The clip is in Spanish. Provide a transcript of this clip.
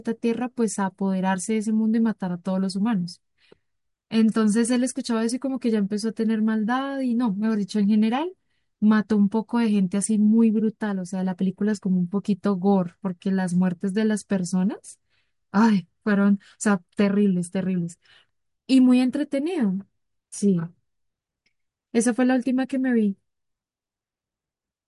Tierra, pues a apoderarse de ese mundo y matar a todos los humanos. Entonces él escuchaba eso y como que ya empezó a tener maldad y no, mejor dicho, en general, mató un poco de gente así muy brutal, o sea, la película es como un poquito gore, porque las muertes de las personas Ay, fueron, o sea, terribles, terribles. Y muy entretenido. Sí, esa fue la última que me vi.